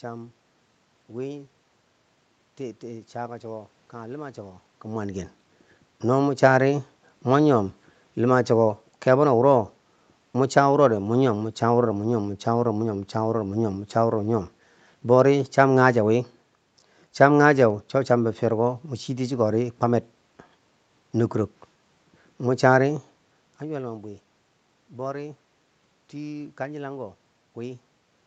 chammeri wi toitoi, chaka cheko kane luma cheko, ki mwenken no mwo chari mwon nyimom, luma cheko kebo na wuro no mwo chari mwan nyomom, mwo chari mwan nyomom mwo chari mwan nyomom no mwo char wuriri char wuri nyiman char wuri hyim an char wuro ri nyimam, cha wurori nyi mam, cha wutori nyi mom bari chan gyache wi chamcham gyacheu cho cham fiyerko, chiti chikori kwamer no kirok, mwom chari an yelmwen bwi bero ti kachelamko wi